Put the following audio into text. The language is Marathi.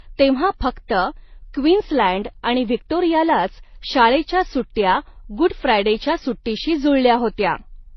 तेव्हा फक्त क्वीन्सलँड आणि व्हिक्टोरियालाच शाळेच्या सुट्ट्या गुड फ्रायडेच्या सुट्टीशी जुळल्या होत्या.